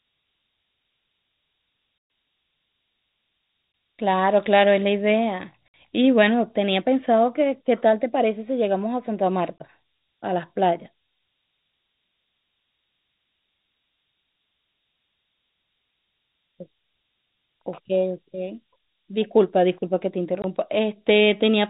Claro, claro, es la idea. Y bueno, tenía pensado que, ¿qué tal te parece si llegamos a Santa Marta, a las playas? Ok, ok. Disculpa, disculpa que te interrumpa. Este, tenía